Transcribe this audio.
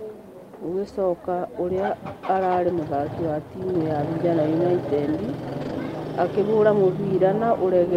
Gũgicoka ũrĩa ũrarĩ mũthaki wa timũ ya vijana united akĩhora mũfira na ũregeru